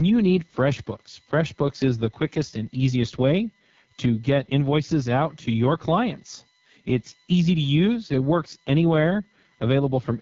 you need freshbooks freshbooks is the quickest and easiest way to get invoices out to your clients it's easy to use it works anywhere available from